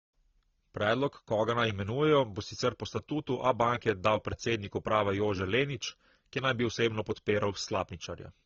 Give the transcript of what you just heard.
Predlog, koga naj imenujejo, bo sicer po statutu Abanke dal predsednik uprave Jože Lenič, ki naj bi osebno podpiral Slapničarja.